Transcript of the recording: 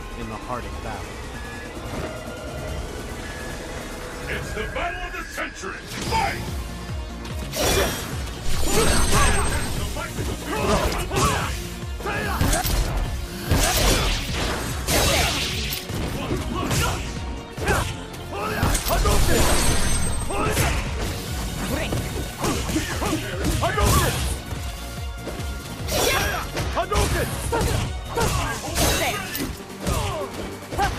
in the heart of battle. It's the battle of the century! Fight! ック